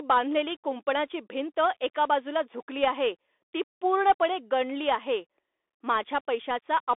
बांधलेली कुंपणाची भिंत एका बाजूला झुकली आहे, ती पूर्णपणे गंडली आहे, माझ्या पैशाचा